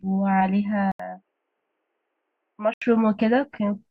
وعليها مشروم وكده كنت